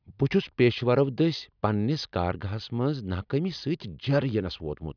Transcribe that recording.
بہٕ چھس پیشورو دٔسۍ پننس کارگہس منز ناکٲمی سۭتۍ جیر ینس ووتمت۔